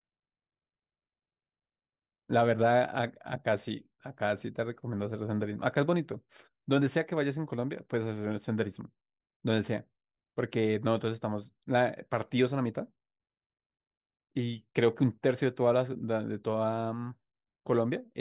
La verdad, a- acá sí, acá sí te recomiendo hacer senderismo. Acá es bonito. Donde sea que vayas en Colombia, puedes hacer el senderismo. Donde sea. Porque nosotros estamos la- partidos a la mitad y creo que un tercio de toda la, de toda mm, Colombia